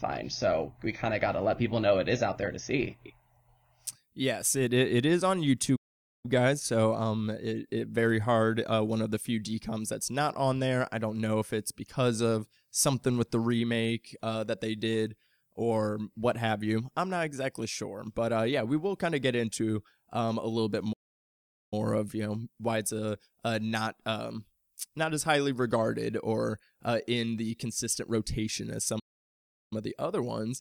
find. So we kind of got to let people know it is out there to see. Yes, it, it is on YouTube, guys. So um, it, it very hard. Uh, one of the few decoms that's not on there. I don't know if it's because of something with the remake uh, that they did or what have you. I'm not exactly sure, but uh, yeah, we will kind of get into um, a little bit more of you know why it's a, a not um, not as highly regarded or uh, in the consistent rotation as some of the other ones.